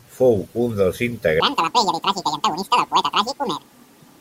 Fou un dels integrants de la plèiade tràgica i antagonista del poeta tràgic Homer.